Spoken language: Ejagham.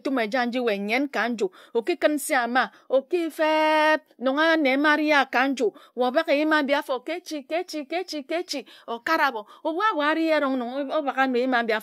etum eja nji wae nyen ka nju okikun nse ama oki feb. nonge anne ma aria ka nju wae obak eyim aji afor ke echi ke echi ke echi ke echi okara abor ebu abor ari erong nong obak anor eyim abi